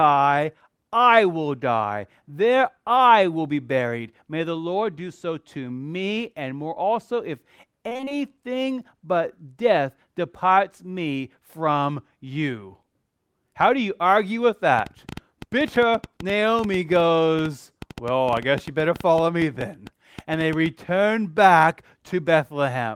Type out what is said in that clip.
die, I will die. There I will be buried. May the Lord do so to me, and more also, if anything but death departs me from you. How do you argue with that? Bitter Naomi goes, Well, I guess you better follow me then. And they return back to Bethlehem.